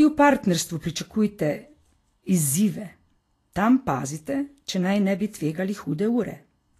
v partnerstvu pričakujte izzive, tam pazite, če naj ne bi tvegali hude ure.